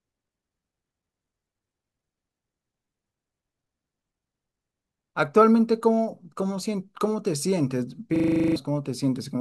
Actualmente, ¿cómo, cómo, sien- cómo te sientes? más, ¿cómo te sientes? ¿Cómo